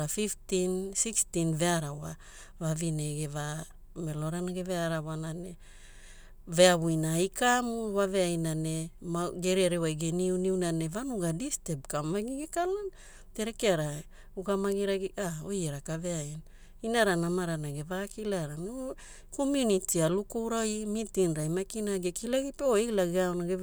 fiftin, sixtin, seventin vearawa vavine geva melorana geve arawana ne veavuina ai kamu waveaina na geria ririwai geniuniuna ne vanugai disturb kamuvagi gekalana ne rekearea ugamagira a oi e raka veaina? Inara amarana gevakilarana? No community alukourai meeting rai maki na gekilagi pe wa eila geaona